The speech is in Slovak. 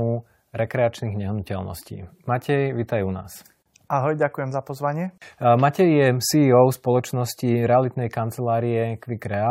rekreačných nehnuteľností. Matej, vítaj u nás. Ahoj, ďakujem za pozvanie. Matej je CEO spoločnosti realitnej kancelárie Quick